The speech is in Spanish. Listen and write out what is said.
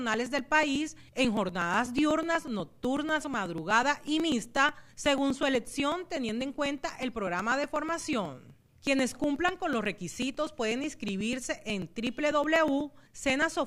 regionales del país en jornadas diurnas, nocturnas, madrugada y mixta, según su elección, teniendo en cuenta el programa de formación. Quienes cumplan con los requisitos pueden inscribirse en